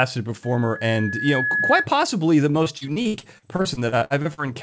performer, and you know, quite possibly the most unique person that I, have ever